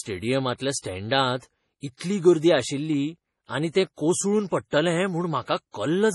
स्टेडियमांतल्या स्टँडांत इतली गर्दी आशिल्ली आनी तें कोसळून पडटलें म्हूण म्हाका कल्ल